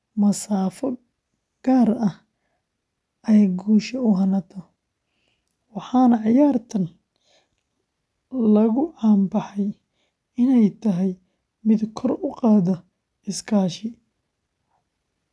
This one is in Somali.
masaafo gaar ah ay guusha u hanato, waxaana ciyaartan lagu caan baxay inay tahay mid kor u qaadda iskaashi,